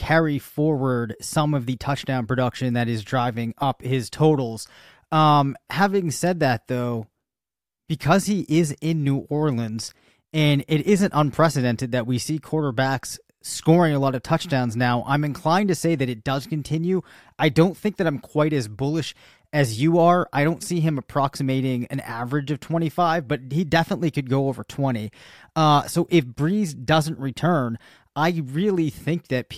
carry forward some of the touchdown production that is driving up his totals. Um, having said that, though, because he is in New Orleans, and it isn't unprecedented that we see quarterbacks scoring a lot of touchdowns now. I'm inclined to say that it does continue. I don't think that I'm quite as bullish as you are. I don't see him approximating an average of 25, but he definitely could go over 20. Uh, so if Brees doesn't return, I really think that